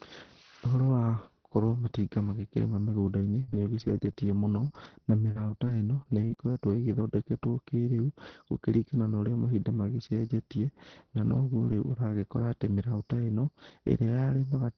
Ũhoro wa gũkorwo matinga magĩkĩrĩma mĩgũnda-inĩ nĩ ũgĩcenjetie mũno, na mĩrao ta ĩno nĩ ĩgĩkoretwo ĩgĩthondeketwo kĩrĩu gũkĩringana na ũrĩa mahinda magĩcenjetie, na noguo rĩu ũragĩkora atĩ mĩraũ ta ĩno ĩrĩa yarĩmaga